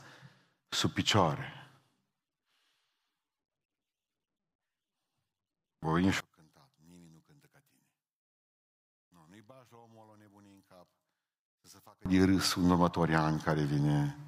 sub picioare. Vă veni și-o cântat, nimeni nu cântă ca tine. Nu, nu-i bași la omul ăla nebunii în cap, să facă de râsul în următorii ani care vine.